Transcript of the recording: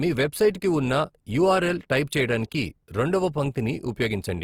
మీ వెబ్సైట్కి ఉన్న U R L type చేయడానికి రెండవ పంక్తిని ఉపయోగించండి.